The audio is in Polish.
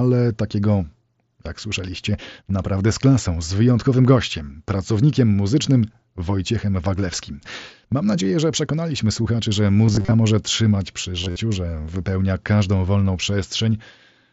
ale takiego, jak słyszeliście, naprawdę z klasą, z wyjątkowym gościem, pracownikiem muzycznym Wojciechem Waglewskim. Mam nadzieję, że przekonaliśmy słuchaczy, że muzyka może trzymać przy życiu, że wypełnia każdą wolną przestrzeń,